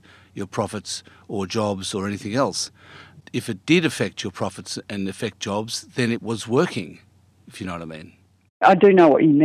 your profits or jobs or anything else. If it did affect your profits and affect jobs, then it was working, if you know what I mean. I do know what you